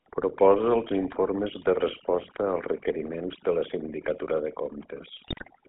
Proposa els informes de resposta als requeriments de la Sindicatura de Comptes.